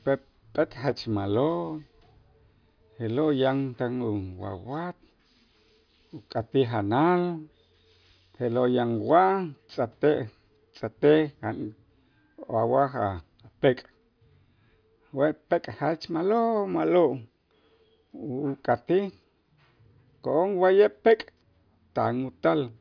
pek' jach ma'lo' je'lo' yan tan uwawat, uk'atij janal je'lo' yan waj tz'ajtej tz'ajtej a' waj a' pek', wa pek' jach ma'lo' ma'lo' u- uk'atij ko'on wa'ye' pek' tan utal.